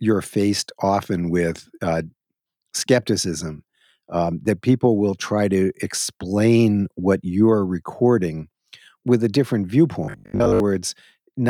you're faced often with uh, skepticism um, that people will try to explain what you're recording with a different viewpoint. In other words,